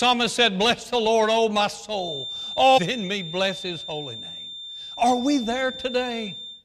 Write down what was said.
psalmist said, Bless the Lord, O my soul. All within me, bless his holy name. Are we there today?